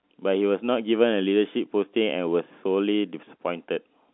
but he was not given a leadership posting and was sorely disappointed